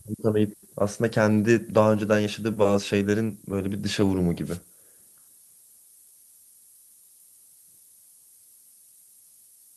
tanıyıp aslında kendi daha önceden yaşadığı bazı şeylerin böyle bir dışa vurumu gibi.